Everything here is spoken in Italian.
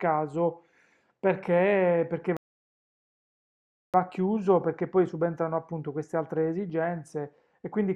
caso perché, perché va chiuso, perché poi subentrano appunto queste altre esigenze. E quindi